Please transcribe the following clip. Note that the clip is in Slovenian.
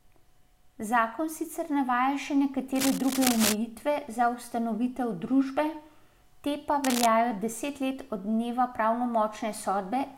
Zakon sicer navaja še nekatere druge omejitve za ustanovitev družbe, te pa veljajo deset let od dneva pravnomočne sodbe